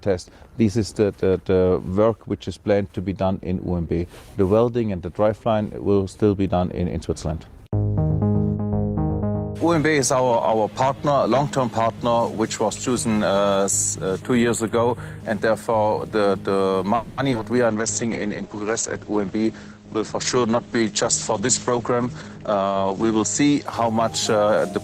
test, this is the, the, the work which is planned to be done in UMB. The welding and the drive line will still be done in, in Switzerland. UMB is our, our partner, long-term partner, which was chosen uh, uh, two years ago, and therefore the, the money what we are investing in, in progress at UMB will for sure not be just for this program, uh, we will see how much uh, the